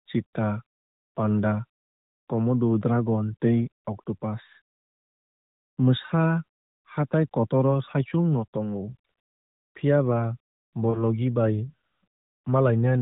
chita panda komodo dragon tei octopus. Mwsa hatai kotor o saichung no tongo. Phiaba bo logi bai malainani